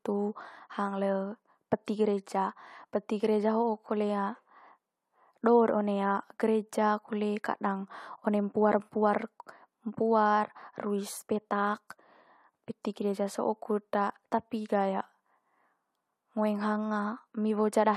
situ hang le peti gereja. Peti gereja ho kole do'r one gereja kole kadang one mpuar mpuar mpuar ruis petak. Peti gereja so'o kut tapi ga ngoeng hang emi woja